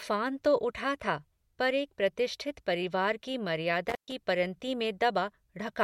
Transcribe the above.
तूफ़ान तो उठा था, पर एक प्रतिष्ठित परिवार की मर्यादा की परंती में दबा ढ़का